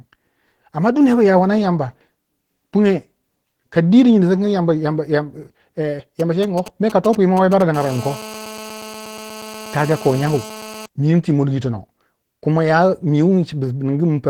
amma duk ner wu ya wanani Yamba pugnye kadiri nyindi sikangi Yam- ba saro kin a a kato pwi ma wei ninga mer inko, kaga ko nyangu mi inpu monugu yi tono, kuma ya mi wu buningumu